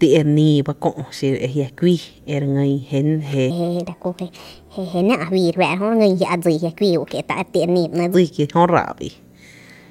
ti e re níí ba kö xiro e jia’ kuíi e re ngýn la ku je jé, jé, ‘nⱥⱥ’ fii re fáá’ra jö ere ngýn jia’ dsii e jia’ kuíi ú’ kie ta e re ti e re níi ba ‘nɇ’ dsíi k´+i jö ráá’ba i.